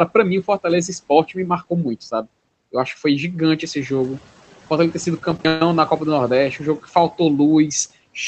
para mim o Fortaleza Esporte me marcou muito, sabe? Eu acho que foi gigante esse jogo. Fortaleza ter sido campeão na Copa do Nordeste, um jogo que faltou luz,